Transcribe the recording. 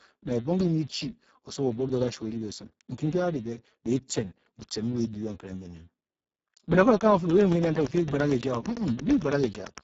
nang ebong ngi byi muu byiechi, osowo o-buop be kashuu, o-ri bě esim, kinki a-ri bě by̌i tcen butcen mbu be i bii bankere mbe nen Baned ba kirè ba ka bang ba-fuu be mbe byi muu nyin kantig, byi-fii byi gbarag ejia o, nm-nm, byi muu bi gbarag ejia,